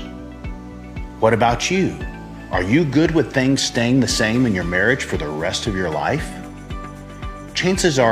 What about you? Are you good with things staying the same in your marriage for the rest of your life? chances are